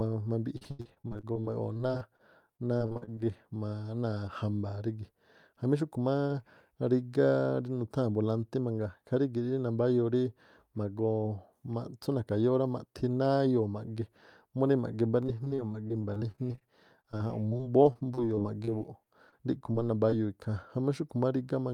mambiꞌji ma̱goo mba̱ꞌyoo̱ náá ma̱ꞌge jma̱a náa̱ jamba̱a̱ rígi̱. Jamí xúꞌkhu̱ máá rígá rí nutháa̱n bolántí mangaa ikhaa rígi̱ꞌ rí nambáyuu rí ma̱goo tsú na̱ka̱yóó rá ma̱ꞌthí náá iyoo̱ ma̱ꞌge múrí ma̱ꞌge mbá níjní o̱ ma̱ꞌge imba̱ níjní o̱ mú mbóó jbu iyoo̱ ma̱ge buꞌ ríꞌkhui̱ má nambáyuu ikhaa ámú xúꞌkhu̱ má rigá